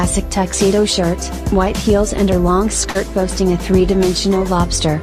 classic tuxedo shirt, white heels and her long skirt boasting a three-dimensional lobster.